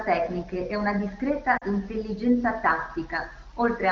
tecniche e una discreta intelligenza tattica, oltre a